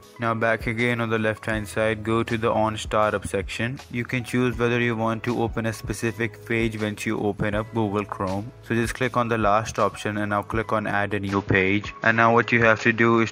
now back again on the left hand side go to the on startup section you can choose whether you want to open a specific page once you open up Google Chrome so just click on the last option and now click on add a new page and now what you have to do is